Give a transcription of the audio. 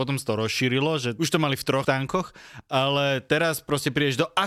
potom sa to rozšírilo, že už to mali v troch stánkoch, ale teraz proste prídeš do